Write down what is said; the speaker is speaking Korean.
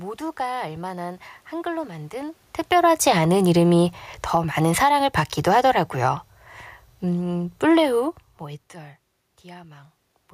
모두가 알만한 한글로 만든 특별하지 않은 이름이 더 많은 사랑을 받기도 하더라고요. 음, 뿔레우, 뭐 에떨, 디아망, 뭐